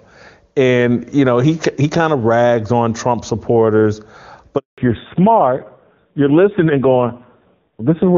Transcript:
And, you know, he, he kind of rags on Trump supporters. But you're smart, you're listening going, this is where